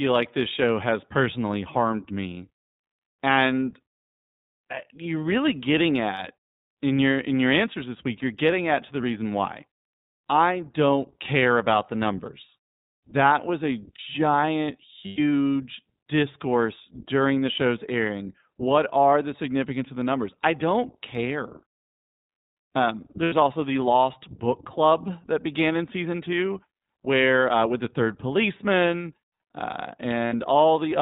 like this show has personally harmed me and uh, you're really getting at in your in your answers this week, you're getting at to the reason why. I don't care about the numbers. That was a giant, huge discourse during the show's airing. What are the significance of the numbers? I don't care. Um, there's also the Lost Book Club that began in season two, where uh, with the third policeman uh, and all the